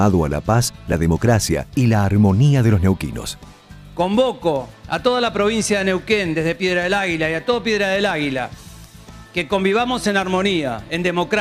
llamado a la paz, la democracia y la armonía de los neuquinos. Convoco a toda la provincia de Neuquén desde Piedra del Águila y a todo Piedra del Águila que convivamos en armonía, en